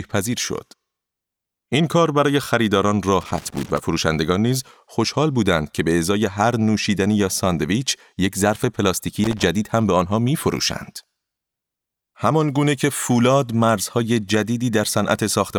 پذیر شد. این کار برای خریداران راحت بود و فروشندگان نیز خوشحال بودند که به ازای هر نوشیدنی یا ساندویچ یک ظرف پلاستیکی جدید هم به آنها می فروشند. همان گونه که فولاد مرزهای جدیدی در صنعت